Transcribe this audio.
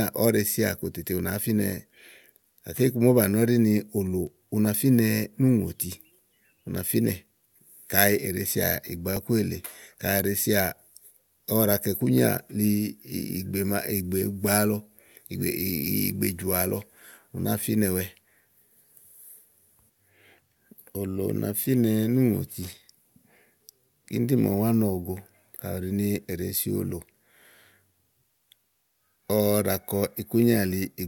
ɔwɔ ɖèe sià kòtètè ù nàáá fínɛwɛɛ̀ gàké iku ma ówó ba nɔ̀ ɖí ni òlò u na fínɛ núùŋòti, u na fínɛ̀. kayi è ɖèe sià ìgbãkú èle. kayi èɖèe sià ɔwɔ ɖàa kɔ ikú nyiàli ìgbè màa, ìgbègbàa lɔ ìgbèjɔ̀à lɔ, ù nàáa fínɛwɛ òlò na fínɛ núùŋòti kíni ɖí màa ɔmi wá nɔ òwo go káɖi ni è ɖèe si òlò ɔwɔ ɖàa kɔ ikúnyià li